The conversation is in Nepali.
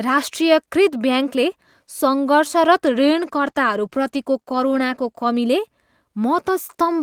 राष्ट्रियकृत ब्याङ्कले सङ्घर्षरत ऋणकर्ताहरूप्रतिको करुणाको कमीले म त स्तम्भित